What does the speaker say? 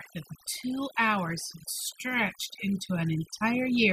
that the two hours had stretched into an entire year